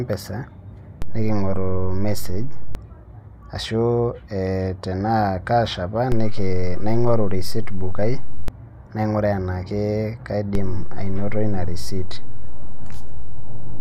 M-Pesa niking'oru message ashu ee tenaa cash apa naing'oru receipt book ai naing'uraa enaa kaidim anoto ina receipt.